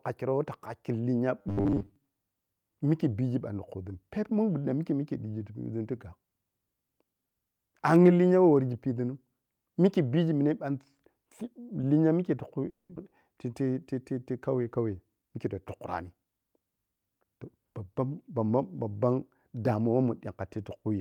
wei ta kakkrigi lenya boumi mike bigi ɓan tikhuzunni pep men ɓuddina mikke mikke ƌiging ti pidi dizuntigakh angije lenya wei wargi pidzuni mikke bigi minnai ɓan tsi-sip lenya mikkei ti khu tsui titi-titi kauye-kauye mikke ta tukkrani toh babban babban damu wa wei mun ƌi kha tei ti khu